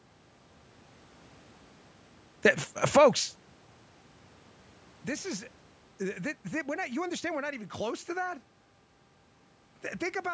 That, folks, this is we're not, you understand we're not even close to that? Th- think about